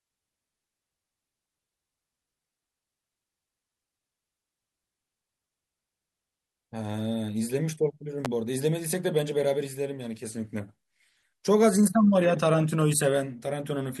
Ha, izlemiş de olabilirim bu arada. İzlemediysek de bence beraber izlerim yani kesinlikle. Çok az insan var ya Tarantino'yu seven, Tarantino'nun